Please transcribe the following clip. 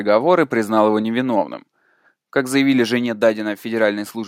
приговор и признал его невиновным. Как заявили жене Дадина в Федеральной службе